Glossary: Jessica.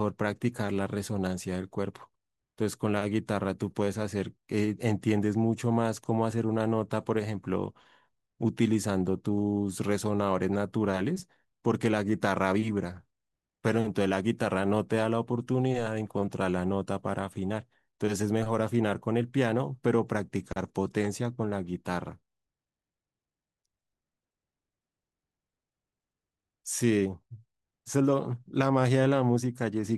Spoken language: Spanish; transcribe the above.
practicar la resonancia del cuerpo. Entonces con la guitarra tú puedes hacer, eh, entiendes mucho más cómo hacer una nota, por ejemplo, utilizando tus resonadores naturales, porque la guitarra vibra pero entonces la guitarra no te da la oportunidad de encontrar la nota para afinar. Entonces es mejor afinar con el piano, pero practicar potencia con la guitarra. Sí, eso es lo- la magia de la música, Jessica,